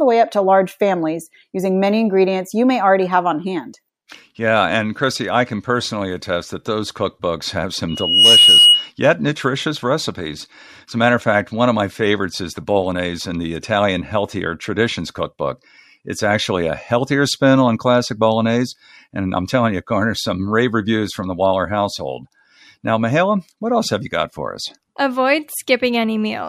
the way up to large families using many ingredients you may already have on hand. Yeah, and Chrissy, I can personally attest that those cookbooks have some delicious yet nutritious recipes. As a matter of fact, one of my favorites is the bolognese in the Italian Healthier Traditions cookbook. It's actually a healthier spin on classic bolognese, and I'm telling you, garners some rave reviews from the Waller household. Now, Mihaela, what else have you got for us? Avoid skipping any meals.